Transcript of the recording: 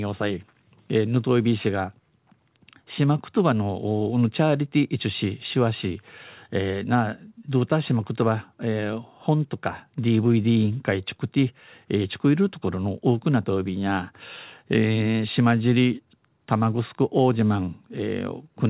用さえヌトイビー氏が島言葉のおのチャーリティ一種ししわし、えなドーター島言葉、え本とか DVD 委員会チクティ、えチクイルところの多くなトイビーや、え島尻玉城王子マン、えク